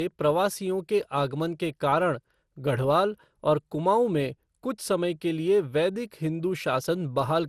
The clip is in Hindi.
प्रवासियों के आगमन के कारण गढ़वाल और कुमाऊं में कुछ समय के लिए वैदिक हिंदू शासन बहाल